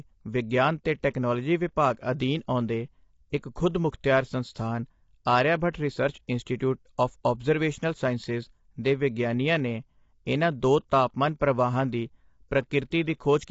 ਵਿਗਿਆਨ ਤੇ ਟੈਕਨੋਲੋਜੀ ਵਿਭਾਗ ਅਧੀਨ ਆਉਂਦੇ ਇੱਕ ਖ਼ੁਦਮੁਖਤਿਆਰ ਸੰਸਥਾਨ Aryabhatta research institute of observational sciences ਦੇ ਵਿਗਿਆਨੀਆਂ ਨੇ ਇਨ੍ਹਾਂ ਦੋ ਤਾਪਮਾਨ ਪ੍ਰਵਾਹਾਂ ਦੀ ਪ੍ਰਕਿਰਤੀ ਦੀ ਖੋਜ